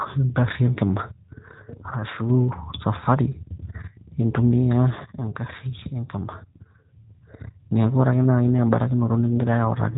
e garri e nkima arashu safari nintumia egarri enkima. Niaku ore ake naaji naa ebarikinoto nikigirai autaki